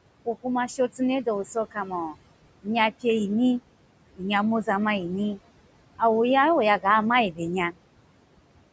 okuma shotunehe dowuso mo iya piye ini iya moza mani ini awo yalo oga gamu ebegya